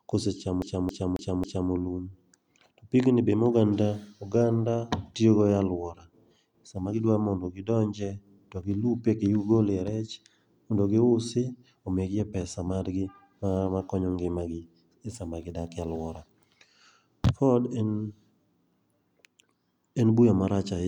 kose chamo luom, to pigni be ema oganda oganda tiyogo e aluora. Sama gidwa mondo gidonje to gi lupe gigole rech mondo gi usi omigie pesa margi mana makonyo ngimagi sama gidake aluora. ford en buya marach